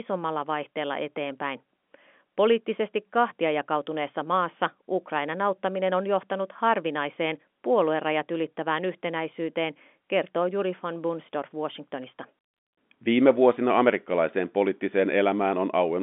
isommalla vaihteella eteenpäin. Poliittisesti kahtia jakautuneessa maassa Ukrainan auttaminen on johtanut harvinaiseen puoluerajat ylittävään yhtenäisyyteen, kertoo Juri von Bunsdorf Washingtonista. Viime vuosina amerikkalaiseen poliittiseen elämään on auennut